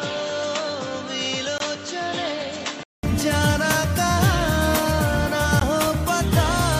चले पता